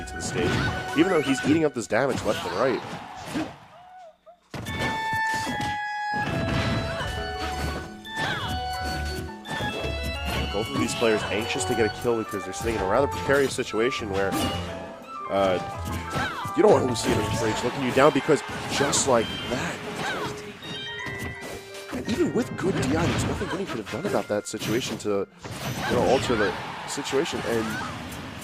to the stage, even though he's eating up this damage left and right. Both of these players anxious to get a kill because they're sitting in a rather precarious situation where uh, you don't want Luciano Strange looking you down because just like that. And even with good DI, there's nothing Vinnie could have done about that situation to you know, alter the situation. And